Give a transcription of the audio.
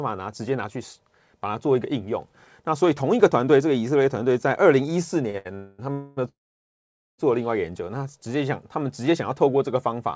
法拿直接拿去。把它做一个应用，那所以同一个团队，这个以色列团队在二零一四年，他们做了另外一个研究，那直接想，他们直接想要透过这个方法